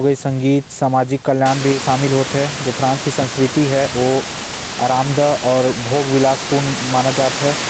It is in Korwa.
संगीत लोक गीत आऊ। सब प्रकार के भोग विलास के चीज रहते आऊ साथ म